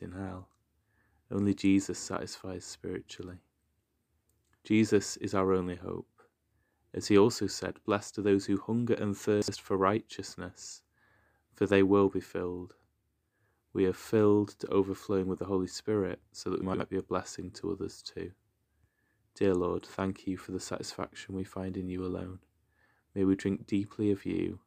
in hell. Only Jesus satisfies spiritually. Jesus is our only hope as he also said, Blessed are those who hunger and thirst for righteousness, for they will be filled. We are filled to overflowing with the Holy Spirit, so that we might be a blessing to others too. Dear Lord, thank you for the satisfaction we find in you alone. May we drink deeply of you,